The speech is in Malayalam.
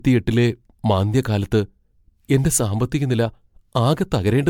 രണ്ടായിരത്തിയെട്ടിലെ മാന്ദ്യകാലത്ത് എന്റെ സാമ്പത്തികനില ആകെ തകരേണ്ടതായിരുന്നു.